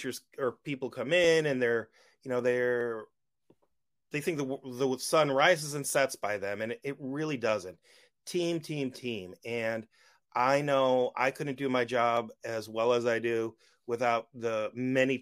teachers or people come in and they're you know they're they think the the sun rises and sets by them and it really doesn't team, team, team. And I know I couldn't do my job as well as I do without the many